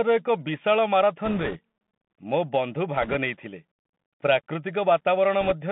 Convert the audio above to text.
ଏକ ବିଶାଳ ମାରାଥନରେ ମୋ ବନ୍ଧୁ ଭାଗ ନେଇଥିଲେ, ପ୍ରାକୃତିକ ବାତାବରଣ ମଧ୍ୟରେ